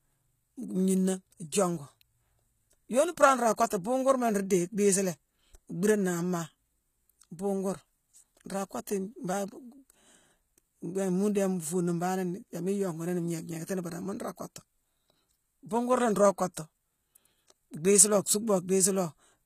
ngniina jongu. Yooni puropi, nra kottu-bhuugu wuurma la nruu déye, dhiisilé, bhiirane nangha mmaa. Bhuugu wuur. Naa kottu mbangh-gu-gu-bhéé-muu-déé-yame nfuuni mbanghane nnéé-yama iyonguni-ngnéégh gnéékatini buudangh, muune nraa kottu. Buungu wuur la nroog nruu kottu. Dhiisilo, suuckbo, dhiisilo,